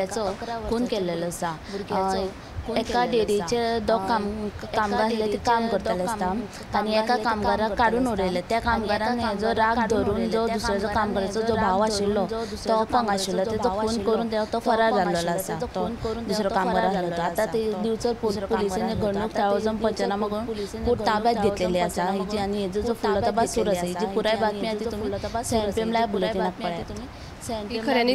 एका अकरा वर्साच्या भुर भुरग्याचो खून केल्लेलो आसा एका डेरीचे दो काम कामगार आसले ते काम करताले आसता आनी एका कामगाराक काडून उडयलें त्या कामगारान जो राग धरून जो जो कामगाराचो जो भाव आशिल्लो तो अपंग आशिल्लो तेजो खून करून ते तो फरार जाल्लो आसा तो दुसरो कामगार आसलो तो आता ते दिवचर पुल पुलिसेन घडणूक थाळो वचून पंचनामा करून कोर्ट ताब्यात घेतलेली आसा हेजी आनी हेजो जो फुडलो तपास सुरू आसा हिजी पुराय बातमी आसा ती C N P M live